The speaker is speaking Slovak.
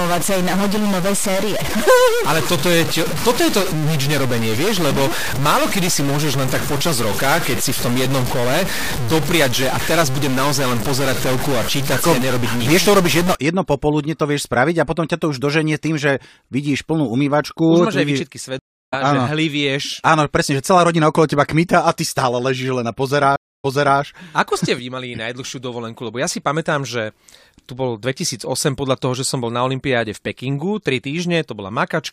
streamovacej nahodili nové série. Ale toto je, toto je to nič nerobenie, vieš, lebo mm-hmm. málo kedy si môžeš len tak počas roka, keď si v tom jednom kole, dopriať, že a teraz budem naozaj len pozerať telku a čítať Ako, si a nerobiť nič. Vieš, to robíš jedno, jedno popoludne, to vieš spraviť a potom ťa to už doženie tým, že vidíš plnú umývačku. Už máš aj svedomia, áno. že hlivieš. Áno, presne, že celá rodina okolo teba kmita a ty stále ležíš len na pozeraš pozeráš. Ako ste vnímali najdlhšiu dovolenku? Lebo ja si pamätám, že tu bol 2008 podľa toho, že som bol na Olympiáde v Pekingu, Tri týždne, to bola makačka,